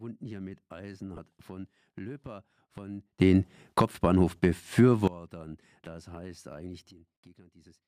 verbunden hier mit Eisenhard von Löper von den Kopfbahnhofbefürwortern. Das heißt eigentlich den Gegnern dieses